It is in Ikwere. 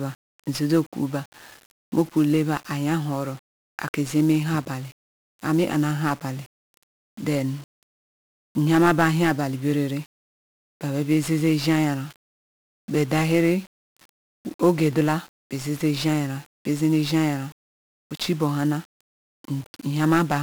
bah nzege oku bah moh kule bah ayi nbiaya oro ayi keze meh nha abali ayi me bana nhe abali then nhiamaba eyi ahali berele nwa bia beh eji-arira beh dahere uge dula beh ze deh ezi-arira beh ezene deh eji arira chi bohana ihiama bah